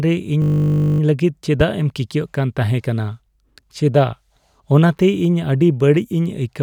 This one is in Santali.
ᱨᱮ ᱤᱧ ᱞᱟᱹᱜᱤᱫ ᱪᱮᱫᱟᱜ ᱮᱢ ᱠᱤᱠᱭᱟᱹᱜ ᱠᱟᱱ ᱛᱟᱦᱮᱸᱠᱟᱱᱟ ᱪᱮᱫᱟᱜ, ᱚᱱᱟᱛᱮ ᱤᱧ ᱟᱹᱰᱤ ᱵᱟᱹᱲᱤᱡᱤᱧ ᱟᱹᱭᱠᱟᱹᱣᱮᱫ